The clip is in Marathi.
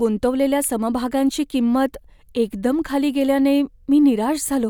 गुंतवलेल्या समभागांची किंमत एकदम खाली गेल्याने मी निराश झालो